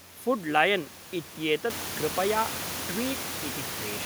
food lion इत्येतत् कृपया tweet इति प्रेषय